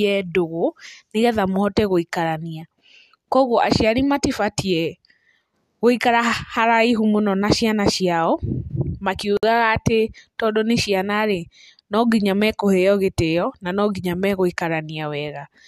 ndũgũ, nĩgetha mũhote gũikarania. Koguo aciari matibatiĩ gũikara haraihu mũno na ciana ciao makiugaga atĩ tondũ nĩ ciana -rĩ, no nginya mekũheyo gĩtĩyo na no nginya megũikarania wega.